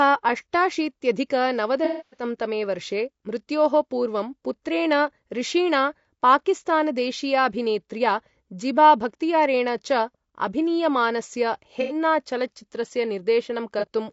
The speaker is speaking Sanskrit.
अष्टाशीत्यधिक नवदशशतं तमे वर्षे मृत्योः पूर्वं पुत्रेण ऋषिणा, पाकिस्तानदेशीयाभिनेत्र्या ज़ीबाबख्तियारेण च अभिनीयमानस्य हेन्ना चलच्चित्रस्य निर्देशनं कर्तुम्